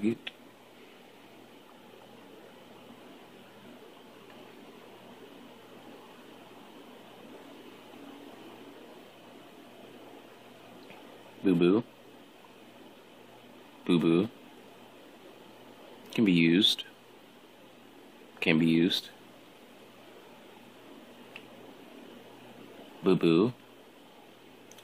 get. Boo boo. Boo boo. Can be used. Can be used. Boo boo.